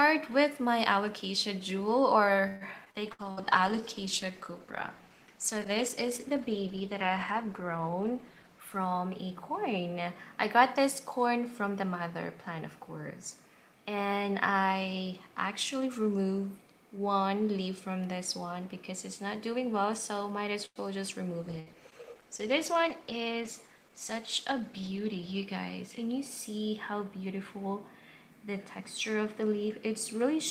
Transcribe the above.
start with my alocasia jewel or they called alocasia cuprea. So this is the baby that I have grown from a corn. I got this corn from the mother plant of course. And I actually removed one leaf from this one because it's not doing well so might as well just remove it. So this one is such a beauty, you guys. Can you see how beautiful the texture of the leaf? It's really